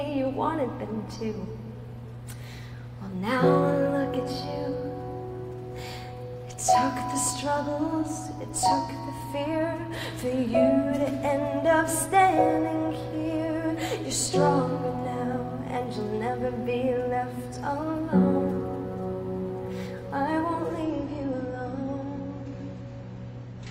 you wanted them to. Well, now look at you. It took the struggles, it took the fear for you to end up standing here. You're stronger now, and you'll never be left alone.